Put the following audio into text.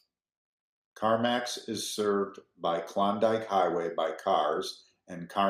Carmacks is served by Klondike Highway by cars and